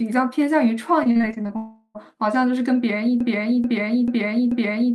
比较偏向于创意类型的工好像就是跟别人一